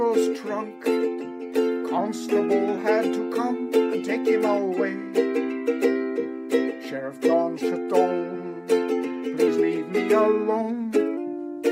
people's trunk. Constable had to come take him away. Sheriff John Stone, please leave me alone.